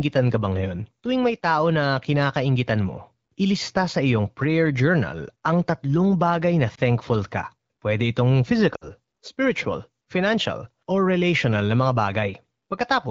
ka ba ngayon? Tuwing may tao na kinakaingitan mo, ilista sa iyong prayer journal ang tatlong bagay na thankful ka. Pwede itong physical, spiritual, financial, or relational na mga bagay. Pagkatapos,